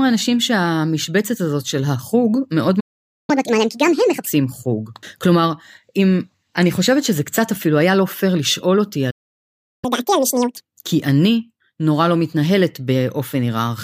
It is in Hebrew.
אנשים שהמשבצת הזאת של החוג מאוד מאוד מתאימה להם כי גם הם מחפשים חוג. כלומר אם אני חושבת שזה קצת אפילו היה לא פייר לשאול אותי על דעתי על משניות כי אני נורא לא מתנהלת באופן היררכי.